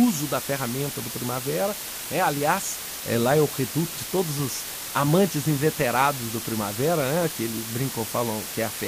uso da ferramenta do Primavera. É, aliás, é, lá é o reduto de todos os amantes inveterados do Primavera, né, que eles brincam, falam que é a